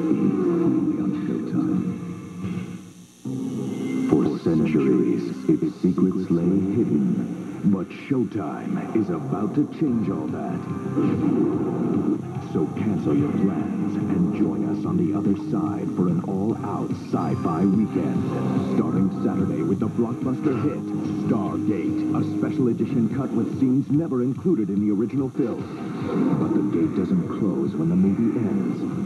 at 8, only on Showtime. For centuries, its secrets lay hidden but Showtime is about to change all that. So cancel your plans and join us on the other side for an all-out sci-fi weekend. Starting Saturday with the blockbuster hit, Stargate, a special edition cut with scenes never included in the original film. But the gate doesn't close when the movie ends.